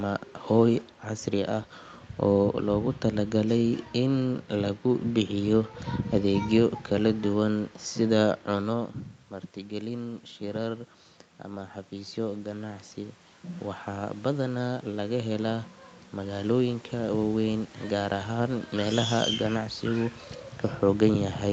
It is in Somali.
ama hoy casri ah oo loogu talagalay in lagu bixiyo adeegyo kala duwan sida cunno, martigelin, shirar, ama xafiisyo ganacsi. Waxaa badanaa laga helaa magaalooyinka waaweyn, gaar ahaan meelaha ganacsigu ka xooggan yahay,